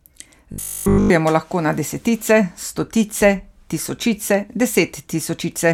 Zaokrožujemo lahko na desetice, stotice, tisočice, desettisočice